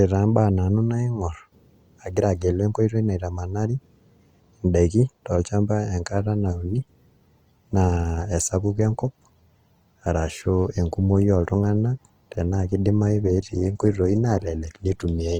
taa mbaa nanu naing'orr agira agelu enkoitoi naitamanari ndaiki tolchamba nauni naa esapuko enkop arashu enkumoii oltung'anak tenaa kidimayu pee etii nkoitoi naalelek nitumiai